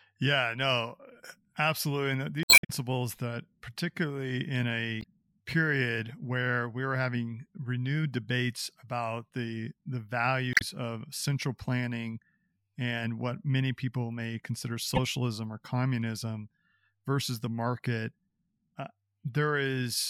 yeah. No. Absolutely. And these principles that, particularly in a period where we were having renewed debates about the the values of central planning and what many people may consider socialism or communism versus the market, uh, there is